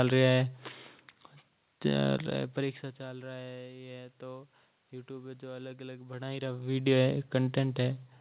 परीक्षा चले जना यूट्यूब रो अलग अलग कॉन्टेंट